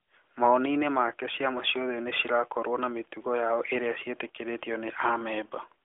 Maoni ine maake ciama ciothe nicirakorwo na mitugo yao iria ciitikiritwo ni aameba.